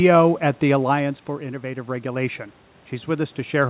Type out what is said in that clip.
CEO at the Alliance for Innovative Regulation. She's with us to share